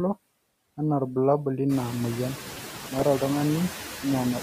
anaa irbulabul lina moyian naata oltungani anaa